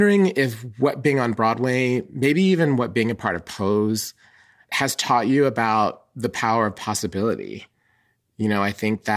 wondering if what being on Broadway, maybe even what being a part of Pose, has taught you about the power of possibility. You know, I think